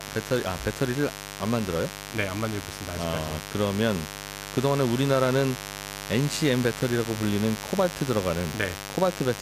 배터리 아 배터리를 안 만들어요? 네, 안 만들고 있습니다. 아직까지. 아, 그러면 그동안에 우리나라는 NCM 배터리라고 불리는 코발트 들어가는 네. 코발트 배터리